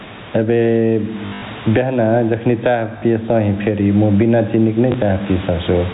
एबे बिहाना जखनी चाह पियसही फेरी मुइ बिनाचिनिक नै चाह पियससु ।